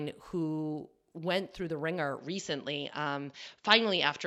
who went through the ringer recently, um, finally, after